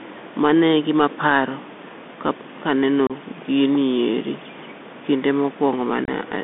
mane gimaparo kaneno gini eri kinde mokwongo